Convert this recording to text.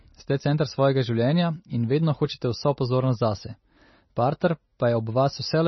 ste center svojega življenja in vedno hočete vso pozornost zase, parter pa je ob vas vselej